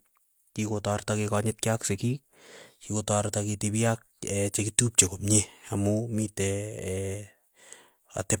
kikotareto kekonyit kei ak sikiik, kikotareto ketepii ak chekitupche komie amu mite atepto